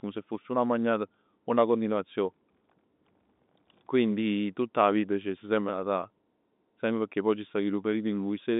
come se foss una magnata una continuazione. Quindi tutt 'a vita scegliess semp Natal. Semp pecchè pò ci sta chillu periodo arò se